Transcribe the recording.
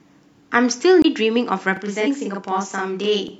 I'm still dreaming of representing Singapore some day